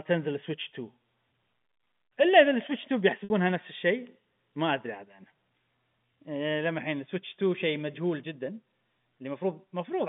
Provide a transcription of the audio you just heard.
تنزل سويتش 2 الا اذا السويتش 2 بيحسبونها نفس الشيء ما ادري عاد انا آه، لما الحين سويتش 2 شيء مجهول جدا اللي المفروض مفروض